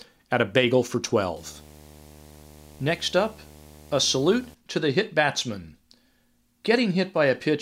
at a bagel for 12. Next up, a salute to the hit batsman. Getting hit by a pitch